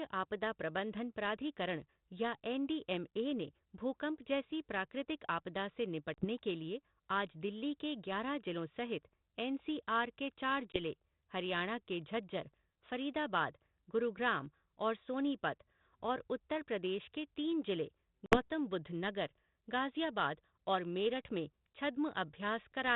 आपदा प्रबंधन प्राधिकरण या एन डी एम ए ने भूकंप जैसी प्राकृतिक आपदा से निपटने के लिए आज दिल्ली के ग्यारह जिलों सहित एन सी आर के चार जिले, हरियाणा के झज्जर, फ़रीदाबाद, गुरुग्राम और सोनीपत और उत्तर प्रदेश के तीन जिले, गौतम बौद्ध नगर, गाज़ियाबाद और मेरठ में छद्म अभ्यास कराया।